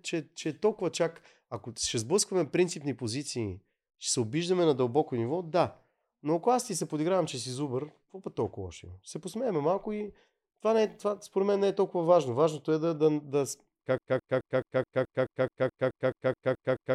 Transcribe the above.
че, че е толкова чак. Ако ще сблъскваме принципни позиции, ще се обиждаме на дълбоко ниво, да. Но ако аз ти се подигравам, че си зубър, какво път толкова лошо има? Ще се посмееме малко и това, не е, това според мен не е толкова важно. Важното е да, да, да както на